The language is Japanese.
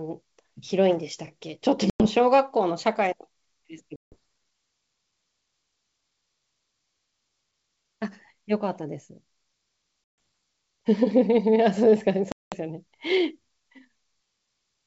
番広いんでしたっけちょっと小学校の社会ですけあ、よかったです。あ、そうですかね。そすよね。